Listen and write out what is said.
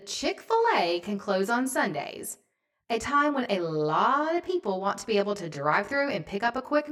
Chick fil A can close on Sundays, a time when a lot of people want to be able to drive through and pick up a quick